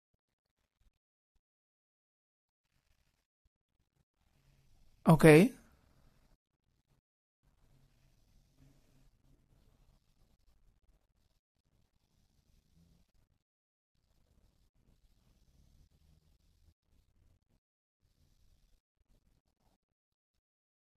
¿ok?